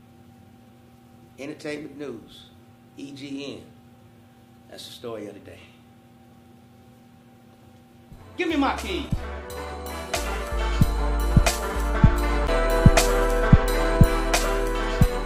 Entertainment News, EGN. That's the story of the day. Give me my keys.